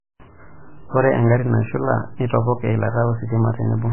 Oree egari nashula neitopok eilata ositima tenebo.